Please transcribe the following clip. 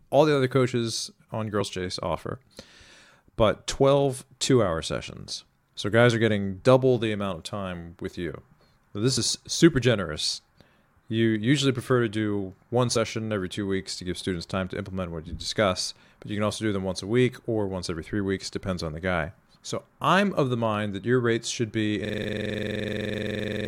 all the other coaches on Girls Chase offer, but 12 two hour sessions. So guys are getting double the amount of time with you. So this is super generous. You usually prefer to do one session every two weeks to give students time to implement what you discuss, but you can also do them once a week or once every three weeks, depends on the guy. So I'm of the mind that your rates should be in